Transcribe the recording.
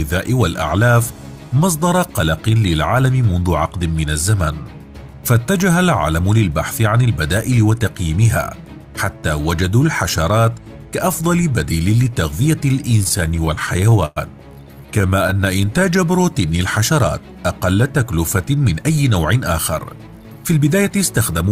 الغذاء والأعلاف مصدر قلق للعالم منذ عقد من الزمن فاتجه العالم للبحث عن البدائل وتقييمها حتى وجدوا الحشرات كأفضل بديل لتغذية الإنسان والحيوان كما أن إنتاج بروتين الحشرات أقل تكلفة من أي نوع آخر في البداية استخدموا